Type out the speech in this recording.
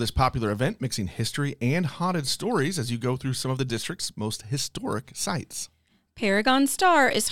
this popular event, mixing history and haunted stories as you go through some of the district's most historic sites. Paragon Star is